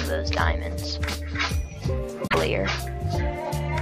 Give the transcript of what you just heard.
those diamonds earlier.